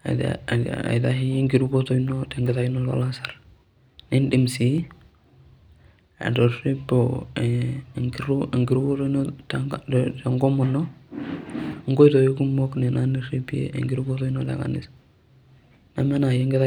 aitayinye enkirukoto ino tenkitayunoto olasar, nidim sii atoripo, enkirukoto ino tenkomoni o nkoitoi kumok, Nena niripie enkirukoto ino nena, neme naaji